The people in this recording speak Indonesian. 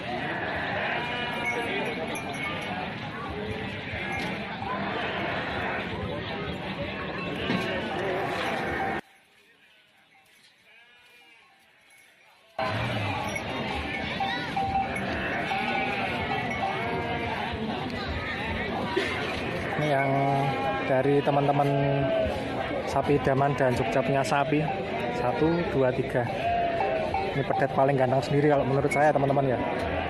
dari teman-teman sapi daman dan Jogja punya sapi satu dua tiga ini pedet paling ganteng sendiri kalau menurut saya teman-teman ya